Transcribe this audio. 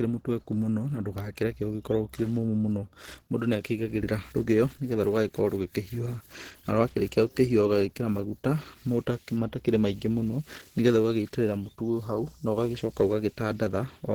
ũrĩ mũtweku mũno na ndũkareke ũgĩkorwo ũrĩ mũmũ mũno. Mũndũ nĩ akĩigagĩrĩra rũgĩo, nĩgetha rũgĩkorwo rũkĩhiũha na rwakĩrĩkia gũkĩhiũha ũgagĩkĩra maguta matakĩrĩ maingĩ mũno. Nĩgetha ũgagĩitĩrĩra mũtu ũyũ hau na ũgagĩcoka ũgagĩtandatha o